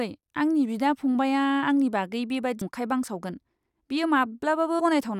आंनि बिदा फंबायआ आंनि बागै बेबादि नंखाय बांसावगोन। बेयो माब्लाबाबो गनायथाव